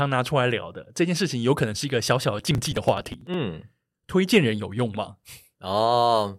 拿出来聊的这件事情，有可能是一个小小的禁忌的话题。嗯，推荐人有用吗？哦，